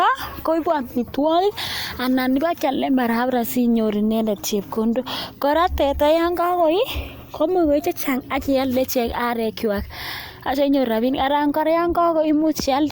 kokonu amitwogik anan iba kyalda en barabara sinyoru chepkondok, kora teta yon ko koi komuch koi chechang' akialde moekwak akinyoru rapinik anan kora yon ka koi imuche iyalde